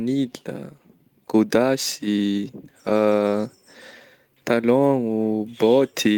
kiragnila, gôdasy talôgno, bôty,